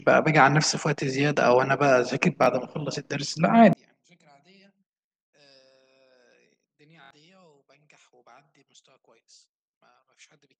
بقى باجي على نفسي في وقت زياده او انا بقى اذاكر بعد ما اخلص الدرس لا عادي يعني مذاكره عاديه آه، الدنيا عاديه وبنجح وبعدي بمستوى كويس ما ما فيش حد